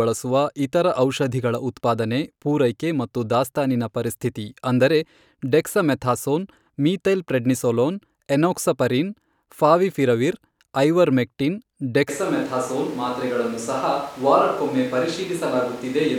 ಬಳಸುವ ಇತರ ಔಷಧಿಗಳ ಉತ್ಪಾದನೆ, ಪೂರೈಕೆ ಮತ್ತು ದಾಸ್ತಾನಿನ ಪರಿಸ್ಥಿತಿ ಅಂದರೆ dexamethasone, methylprednisolone, enoxaparin, favipiravir, ivermectin, dexamethasone ಮಾತ್ರೆಗಳನ್ನು ಸಹ ವಾರಕ್ಕೊಮ್ಮೆ ಪರಿಶೀಲಿಸಲಾಗುತ್ತಿದೆ